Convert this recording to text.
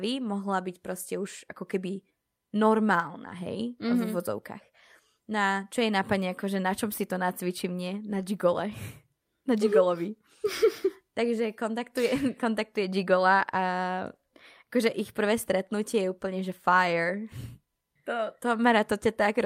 mohla byť proste už ako keby normálna, hej, mm-hmm. v mhm. vozovkách. Na, čo je nápadne, akože na čom si to nacvičím, nie? Na gigole. na gigolovi. Takže kontaktuje, kontaktuje gigola a akože ich prvé stretnutie je úplne, že fire. To, to Mara, to ťa tak